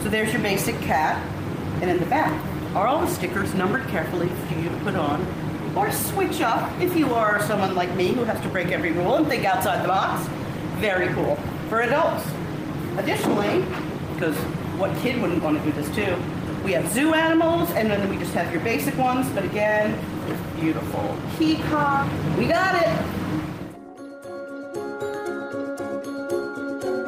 So there's your basic cat, and in the back are all the stickers numbered carefully for you to put on or switch up if you are someone like me who has to break every rule and think outside the box. Very cool for adults. Additionally, because what kid wouldn't want to do this too, we have zoo animals, and then we just have your basic ones, but again, beautiful. Peacock, we got it!